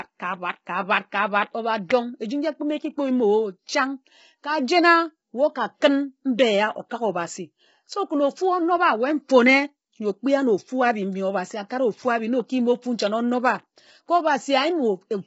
ka abād ka abāa ka abād ōba ton eji ekpimi eki kpo yim oh chan̄ ka jen a ye oka kim mbi éye okak obhasi so ken̄ ofu onob a ye mfone n̄nyo ōkpia ano ofu abi mbi obhasi akara ofu abi na oki yim nchane onob a ka obhasi